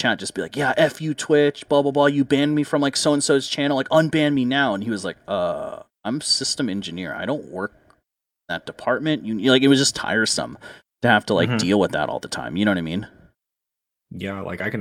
chat, just be like, Yeah, F you Twitch, blah blah blah, you banned me from like so and so's channel, like unban me now and he was like, Uh I'm system engineer. I don't work that department. You like it was just tiresome to have to like mm-hmm. deal with that all the time. You know what I mean? Yeah, like I can